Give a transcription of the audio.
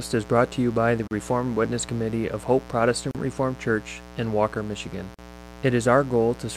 is brought to you by the Reformed Witness Committee of Hope Protestant Reformed Church in Walker, Michigan. It is our goal to